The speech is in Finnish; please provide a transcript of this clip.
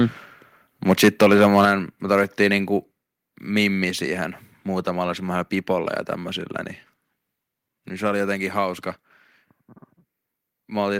Mutta sitten oli semmoinen, me tarvittiin niin kuin mimmi siihen muutamalla semmoinen pipolla ja tämmöisillä, niin, niin se oli jotenkin hauska mä olin